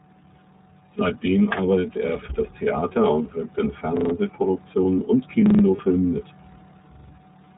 Seitdem arbeitet er für das Theater und wirkt in Fernsehproduktionen und Kinofilmen mit.